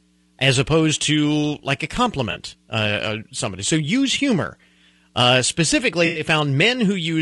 as opposed to like a compliment uh, uh, somebody. So use humor. Uh, specifically, found men who used